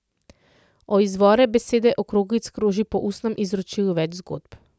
O izvoru besede Okroglic kroži po ustnem izročilu več zgodb.